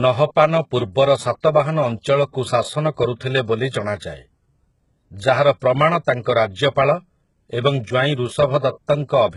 ନହପାନ ପୂର୍ବର ସାତବାହନ ଅଞ୍ଚଳକୁ ଶାସନ କରୁଥିଲେ ବୋଲି ଜଣାଯାଏ, ଯାହାର ପ୍ରମାଣ ତାଙ୍କ ରାଜ୍ୟପାଳ ଏବଂ ଜ୍ୱାଇଁ ଋଷଭଦତ୍ତଙ୍କ